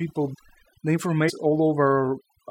people the information all over